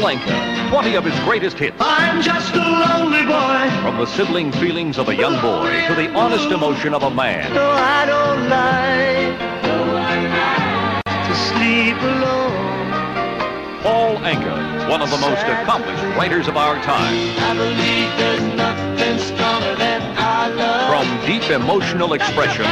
Anka, 20 of his greatest hits. I'm just a lonely boy. From the sibling feelings of a young boy to the honest emotion of a man. No, I don't like to sleep alone. Paul Anka, one of the most accomplished writers of our time. deep emotional expression